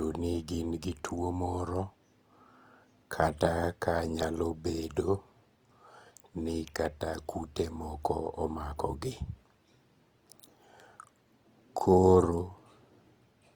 ni gin gi two moro kata ka nyalo bedo ka kata kute moko omakogi. koro